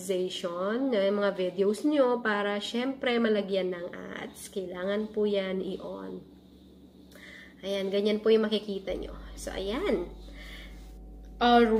monetization, ng mga videos nyo para syempre malagyan ng ads. Kailangan po yan i-on. Ayan, ganyan po yung makikita nyo. So, ayan.